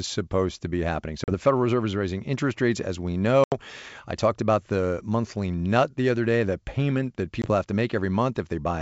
supposed to be happening. So the Federal Reserve is raising interest rates, as we know. I talked about the monthly nut the other day, the payment that people have to make every month if they buy